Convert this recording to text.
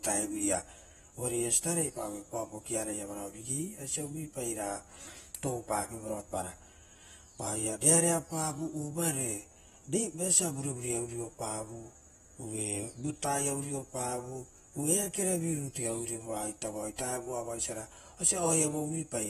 taevuia oaea esia tarai pavo vokiaraia vara o vigei uvuipara toupape vaoia rearea pavo uvare reipasa guroguro aia uropa vio evutaia uriopavoi oeakero vi rutu uropavio, osia uvaipara